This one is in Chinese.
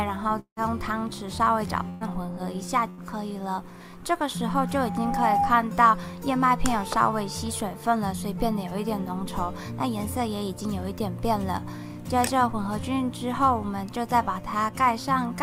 然后用汤匙稍微搅拌混合一下就可以了。这个时候就已经可以看到燕麦片有稍微吸水分了，所以变得有一点浓稠，那颜色也已经有一点变了。接着混合均匀之后，我们就再把它盖上